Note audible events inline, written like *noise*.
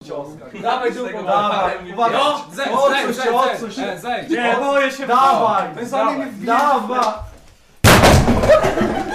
*laughs* Dawaj dupą, dawaj. No, zejdź, zejdź, się, zejdź, się. Nie boję się, Dawaj, Wy sami mi dawaj.